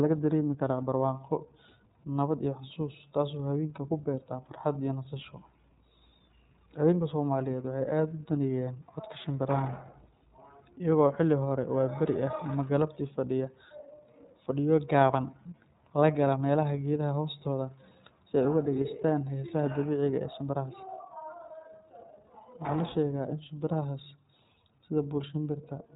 laga dareemi karaa barwaaqo, nabad iyo xusuus, taas oo haweenka ku beerta farxad iyo nasasho. Haweenka Soomaaliyeed waxay aad u daneeyaan codka shimbirahan, iyaga oo xilli hore waabari ah ama galabtii fadhiyo gaaban la gala meelaha geedaha hoostooda ah si ay uga dhagaystaan heesaha dabiiciga ah ee shimbirahaas. Waxaa la sheegaa in shimbirahaas sida buul-shimbirka,